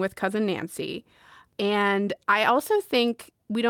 with cousin Nancy. And I also think we